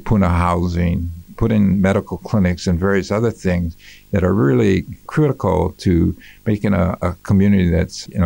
kupuna housing, put in medical clinics and various other things that are really critical to making a, a community that's you know